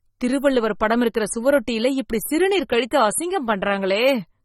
திருவள்ளுவர் படம் இருக்கிற சுவரொட்டியில இப்படி சிறுநீர் கழித்து அசிங்கம் பண்றாங்களே